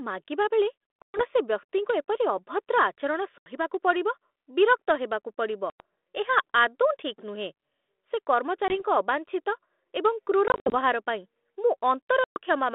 ମାଗିବାବେଳେ କୌଣସି ବ୍ୟକ୍ତିଙ୍କୁ ଏପରି ଅଭଦ୍ର ଆଚରଣ ସହିବାକୁ ପଡ଼ିବ, ବିରକ୍ତ ହେବାକୁ ପଡ଼ିବ, ଏହା ଆଦୌ ଠିକ୍ ନୁହେଁ! ସେ କର୍ମଚାରୀଙ୍କ ଅବାଞ୍ଛିତ ଏବଂ କ୍ରୂର ବ୍ୟବହାର ପାଇଁ ମୁଁ ଅନ୍ତରରୁ କ୍ଷମା